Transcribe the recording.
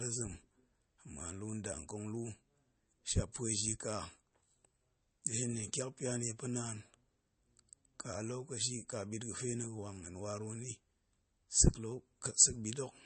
lazem hen muan lu nda nƙonglu shappue ji ka, ɗe hen nin tyakpya na̱ yi pa̱rdaan, ka lokaci, ka ɓit ga̱fe ni wa waru nni, sek lu, sek ɓit hok,